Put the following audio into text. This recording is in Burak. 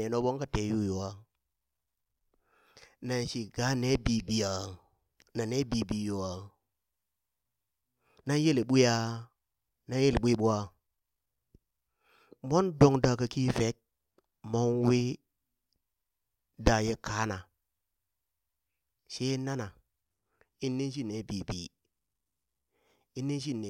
noɓon ka tee yuu yowaa? nan shi ga ne bibiha? nane bibiyoa? nan yele ɓuiha? nan yele ɓuiɓoa? mon dong da kaki fek mon wi daye kaa na she nana in nin shine bibi in nin shine